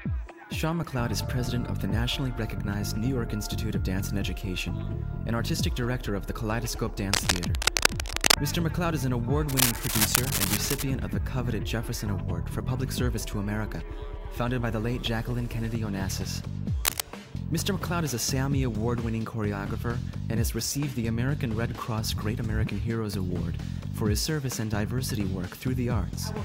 Sean McLeod is president of the nationally recognized New York Institute of Dance and Education and artistic director of the Kaleidoscope Dance Theater. Mr. McLeod is an award winning producer and recipient of the coveted Jefferson Award for Public Service to America, founded by the late Jacqueline Kennedy Onassis. Mr. McLeod is a Sammy Award winning choreographer and has received the American Red Cross Great American Heroes Award for his service and diversity work through the arts. I will